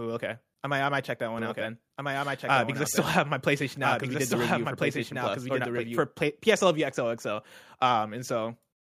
okay. I might I might check that one out then. Uh, because I still have my PlayStation now because we did the review for PlayStation Plus or not play, for play, PSLV XOXO. Um, and so